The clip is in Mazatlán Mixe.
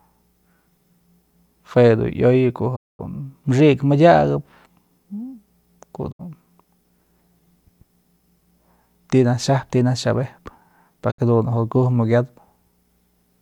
jue dun yoyë ko'o jedun xi'ik mëdyakëp kudun ti'i najk xyap ti'i najk yabëjpë para que jadun dun jo'ot kujkë jukyatëp.